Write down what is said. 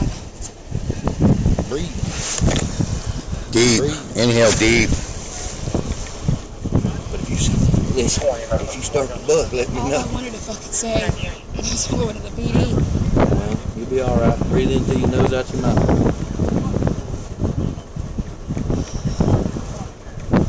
Breathe. Deep. Breathe. Inhale deep. If, if you start to bug, let me know. I wanted to fucking say, uh, I'm going to the BD. you'll be alright. Breathe in till your nose out your mouth.